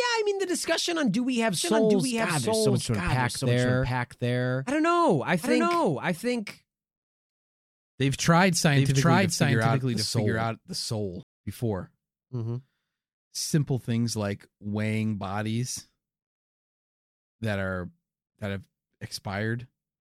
yeah, I mean, the discussion on do we have souls? God, there's so much to unpack there. I don't know. I think they've tried scientifically to figure out the soul before. Mm-hmm. Simple things like weighing bodies that are that have expired.